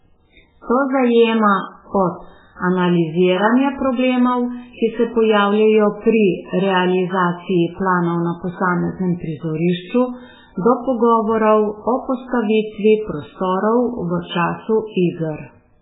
To zajema od analiziranja problemov, ki se pojavljajo pri realizaciji planov na posameznem prizorišču, do pogovorov o postavitvi prostorov v času iger.